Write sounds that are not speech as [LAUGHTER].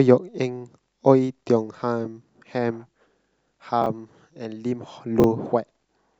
Yeok Eng Oei Tiong Ham [UNINTELLIGIBLE] Ham and Lim Loh Huat